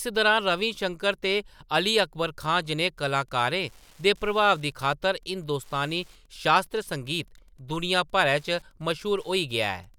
दुरान रवि शंकर ते अली अकबर खान जनेह्‌ कलाकारें दे प्रभाव दी खातर हिंदुस्तानी शास्त्री संगीत दुनिया भरै च मश्हूर होई गेआ ऐ।